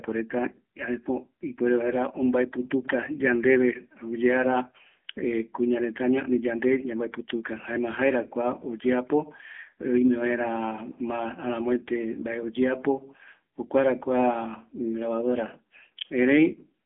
reta ipuere vaera ombaeputuka yandeve, aguiyeara kuñareta ani yande yambaeoutuka, jaema jaera kua oyeapo, oime vaera aramoetë mbae oyeapo, jokuara kua lavadora, erei